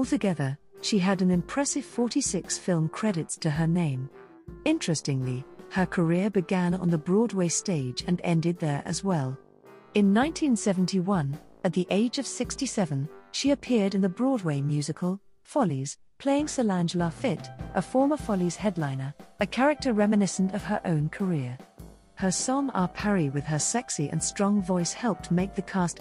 Altogether, she had an impressive 46 film credits to her name. Interestingly, her career began on the Broadway stage and ended there as well. In 1971, at the age of 67, she appeared in the Broadway musical, Follies, playing Solange Lafitte, a former Follies headliner, a character reminiscent of her own career. Her song Our ah Paree with her sexy and strong voice helped make the cast